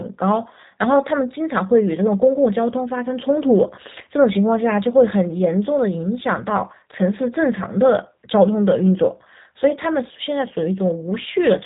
高，然后他们经常会与这种公共交通发生冲突，这种情况下就会很严重的影响到城市正常的交通的运作，所以他们现在属于一种无序的